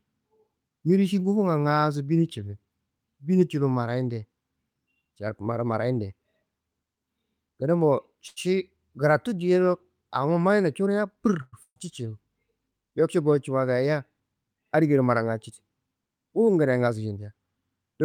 Biri ši ngufu ngaaso bine celin, bine culuwu mbarayinde nga mbara mbarade. Ngedembo ši gratu deyi do awongu mayina curea pur farcu cili, yopcu koyiyu cuku gayia adi geyiro maranga cidin. Nguwungedea ngaaso tendi, do